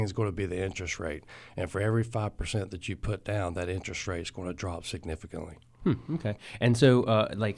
is going to be the interest rate. And for every 5% that you put down, that interest rate is going to drop significantly. Hmm, okay. And so, uh, like,